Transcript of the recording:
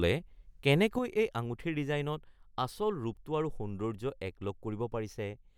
কেনেকৈ এই আঙুঠিৰ ডিজাইনত আচল ৰূপটো আৰু সৌন্দৰ্য একলগ কৰিব পাৰিছে